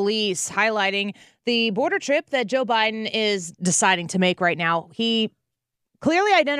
Scalise highlighting the border trip that Joe Biden is deciding to make right now. He clearly identifies